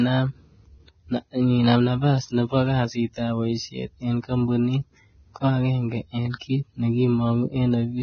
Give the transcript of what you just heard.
ininam napas nebo kasit ab boisiet en kampunit, ko agenge en kit nekimongu en ofis